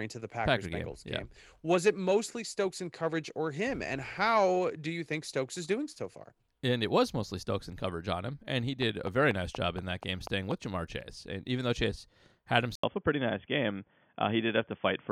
to the Packers Bengals game. game. Yeah. Was it mostly Stokes in coverage or him? And how do you think Stokes is doing so far? and it was mostly Stokes and coverage on him, and he did a very nice job in that game staying with Ja'Marr Chase. And even though Chase had himself a pretty nice game, uh, he did have to fight for